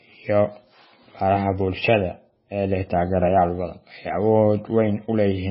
iyo baraha bulshada ee leh taageerayaal badan waxay awood weyn u leeyihiin